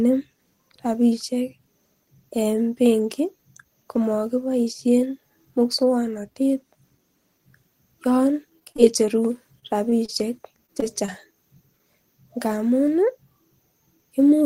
rapisiek en benki komokiboisien muswoknotet yon kecheru rapisiek chechang ngamun ii imuch